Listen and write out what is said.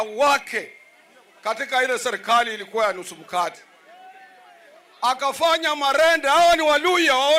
wake katika ile serikali ilikuwa ya nusu mkati akafanya marende. Hawa ni Waluya, waona